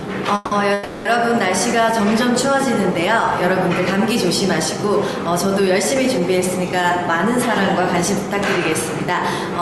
어, 여러분 날씨가 점점 추워지는데요. 여러분들 감기 조심하시고 어, 저도 열심히 준비했으니까 많은 사랑과 관심 부탁드리겠습니다.